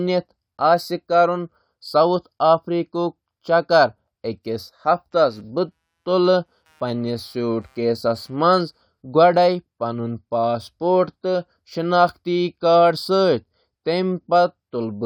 بطورِ سیاح جنوبی افریقہ گژھان۔ بہٕ کَرٕ اکھ سوٹ کیس پیک یتھ منٛز بہٕ پنُن پاسپورٹ، شناختی کارڈ تھاوان تہٕ